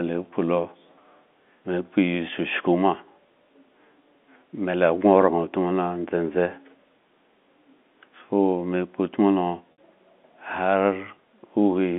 la kpo lo me kpo iyi shushku ma me la gŋo oraŋ utmu lo ndzendze, so me kpotmu hare huhuhi